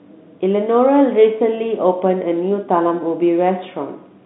Eleanora recently open a new Talam Ubi restaurant